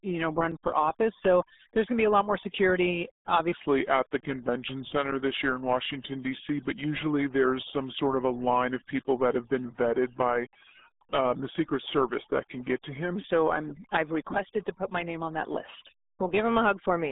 you know run for office so there's going to be a lot more security obviously at the convention center this year in washington d.c but usually there's some sort of a line of people that have been vetted by um, the secret service that can get to him so i'm i've requested to put my name on that list well give him a hug for me